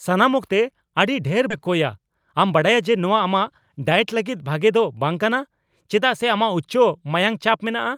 ᱥᱟᱱᱟᱢ ᱚᱠᱛᱮ ᱟᱹᱰᱤ ᱰᱷᱮᱨ ᱠᱚᱭᱼᱟ ! ᱟᱢ ᱵᱟᱰᱟᱭᱟ ᱡᱮ ᱱᱚᱶᱟ ᱟᱢᱟᱜ ᱰᱟᱭᱮᱴ ᱞᱟᱹᱜᱤᱫ ᱵᱷᱟᱜᱮ ᱫᱚ ᱵᱟᱝ ᱠᱟᱱᱟ ᱪᱮᱫᱟᱜ ᱥᱮ ᱟᱢᱟᱜ ᱩᱪᱪᱚ ᱢᱟᱭᱟᱝ ᱪᱟᱯ ᱢᱮᱱᱟᱜᱼᱟ ᱾